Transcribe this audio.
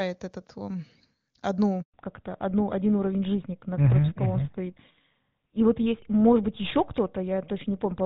этот... Э, одну, как-то, одну, один уровень жизни, напротив uh-huh, кого uh-huh. он стоит. И вот есть, может быть, еще кто-то, я точно не помню,